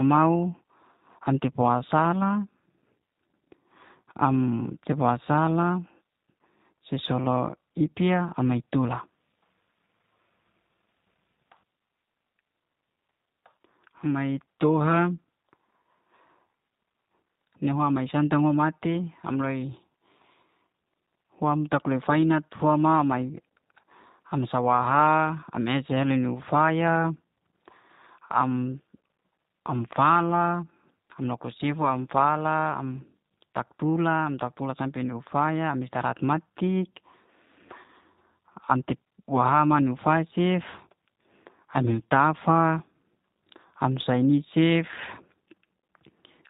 mau ante fo asala. am sefa ma salah se so'lo ip'ya am mae to'ha na huai mae santang way mate am loi wam tak lay fa'nat way mama, am sawa ha am ese le'le lu faya. am am fala am lo'ko am fala am tak tula am tak tula sampe niuw fala sampe am istirahat matik am tek nu haman niuw fa cef am he tafa am sai ne cef